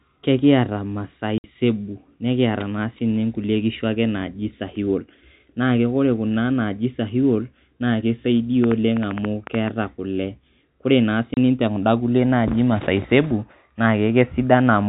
Kekiyata Maasai Zebu nikiyata naa sii ninche nkulie kishu ake naaji Sahiwal, naa ore kuna naaji Sahiwal naa keisaidia oleng' amu keeta kule. Ore naa sii ninche kunda kulie naaji Maasai Zebu naa keisidan amu